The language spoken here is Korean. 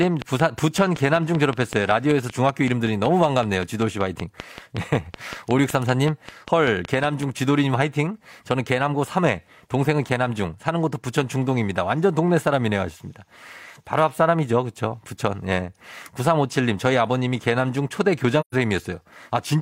부산 부천 개남 중 졸업했어요. 라디오에서 중학교 이름 들이 너무 반갑네요. 지도시 화이팅. 5634님 헐 개남 중 지도리님 화이팅. 저는 개남고 3회, 동생은 개남 중 사는 곳도 부천 중동입니다. 완전 동네 사람이네요 하셨습니다. 바로 앞 사람이죠. 그쵸 부천. 예. 9357님 저희 아버님이 개남중 초대 교장 선생님이었어요. 아